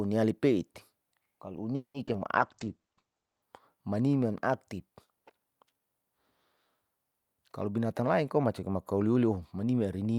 oh ni ali peit kalo unikim aktip manimyam aktip kalo binatan lain ko macam kau liuli oh manimyam arei